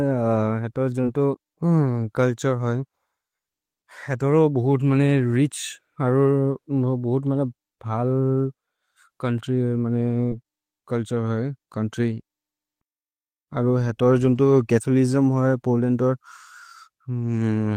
हेतर् जुन्तो कल्čओर् होइ, हेतरो बोहुत् मने रिछ् अरो बोहुत् मन भल् कल्čओर् होइ। अरो हेतरो जुन्तो कथोलिज्म् होइ, पोलेन्दर्